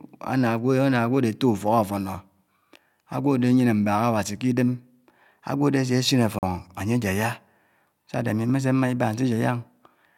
áná ágwò, áná àgwo ádè átò ufòk áfònnò ágwò ádè áyènè mbák Awási ké idém ágwò ádè ásè sinè áffòng ányè ájáyá sá ádè ámi mmésé mmá ibaan sè iyáyá o!